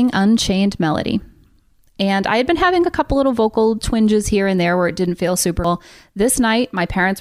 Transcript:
Unchained Melody. And I had been having a couple little vocal twinges here and there where it didn't feel super comfortable. This night, my parents